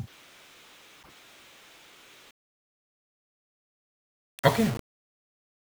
Окей.